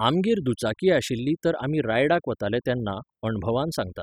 आमगेर दुचाकी आशिल्ली तर आमी रायडाक वताले तेन्ना, अणभवान सांगतां.